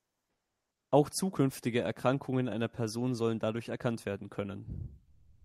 Auch zukünftige Erkrankungen einer Person sollen dadurch erkannt werden können.